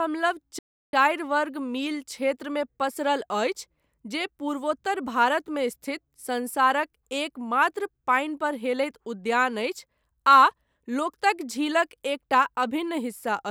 दशमलव चारि वर्ग मील क्षेत्रमे पसरल अछि, जे पूर्वोत्तर भारतमे स्थित संसारक एकमात्र पानि पर हेलैत उद्यान अछि आ लोकतक झीलक एकटा अभिन्न हिस्सा